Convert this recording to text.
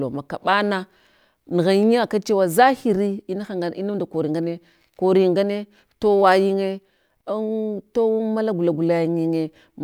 makaɓana, nighin yin akan chewa zahiri inahan'ngan inunda kori nganeya, kori ngane to wayin'nge an towen mala gula gula yayinye,